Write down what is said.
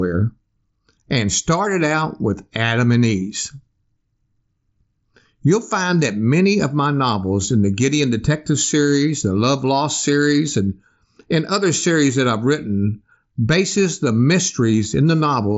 and started out with Adam and Eve. You'll find that many of my novels in the Gideon Detective series, the Love Lost series, and, and other series that I've written bases the mysteries in the novels